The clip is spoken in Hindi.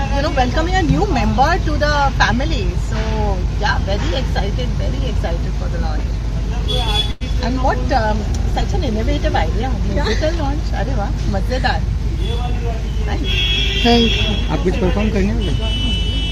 You know welcoming a new member to the family so yeah very such an innovative idea. Musical launch अरे वाह मजेदार. Thank. आप कुछ परफॉर्म करने वाले?